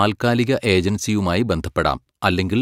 താൽക്കാലിക ഏജൻസിയുമായി ബന്ധപ്പെടാം അല്ലെങ്കിൽ